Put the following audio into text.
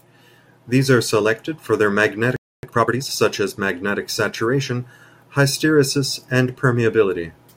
These are selected for their magnetic properties, such as magnetic saturation, hysteresis and permeability.